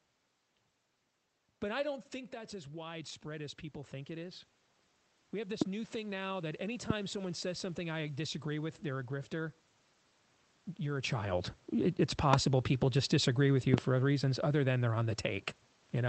but I don't think that's as widespread as people think it is. We have this new thing now that anytime someone says something I disagree with, they're a grifter. You're a child. It's possible people just disagree with you for reasons other than they're on the take, you